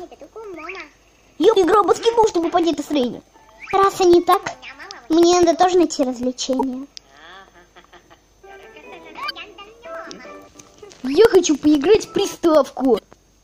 Я поиграл в баскетбол, чтобы поднять настроение. Раз они так, мне надо тоже найти развлечение. Я хочу поиграть в приставку.